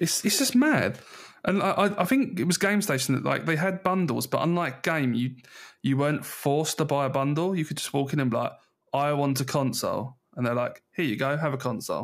It's it's just mad. And I, I think it was Game Station that like they had bundles, but unlike Game, you you weren't forced to buy a bundle. You could just walk in and be like, I want a console. And they're like, here you go, have a console.